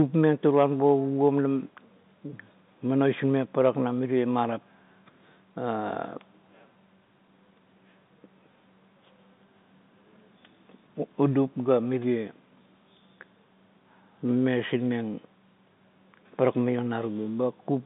kupmeng toroan bo kuguom laman oisinmeng parak na mirie marap urup ga mirie meme oisinmeng